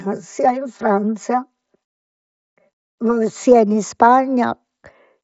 sia in Franza sia in Ispagna